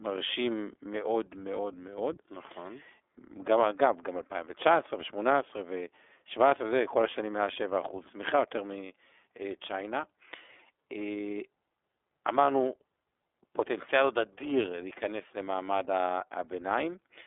מרשים מאוד מאוד מאוד. נכון. גם, אגב, גם 2019 ו-18 ו-17 וזה, כל השנים מעל 7% צמיחה, יותר מצ'יינה. אה, אמרנו, פוטנציאל עוד אדיר להיכנס למעמד הביניים,